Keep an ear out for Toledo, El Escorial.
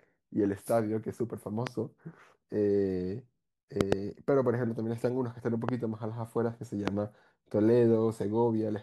y el estadio, que es súper famoso. eh, eh, pero, por ejemplo, también están unos que están un poquito más a las afueras, que se llama Toledo, Segovia, El